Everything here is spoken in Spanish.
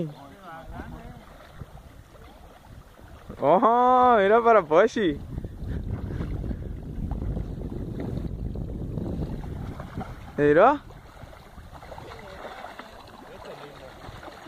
Oh, mira para Pochi. Mira.